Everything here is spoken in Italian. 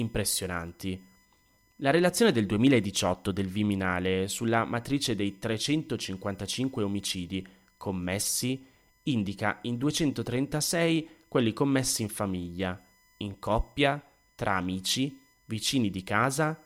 impressionanti. La relazione del 2018 del Viminale sulla matrice dei 355 omicidi commessi indica in 236 quelli commessi in famiglia, in coppia, tra amici vicini di casa,